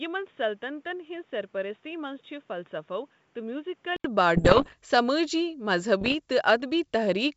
یمن سلطنتن ہٕنٛزِ سرپرستی منٛز چھ فلسفو تہٕ میوزیکل بارڈو سمٲجی، مذہبی تہٕ ادبی تحریک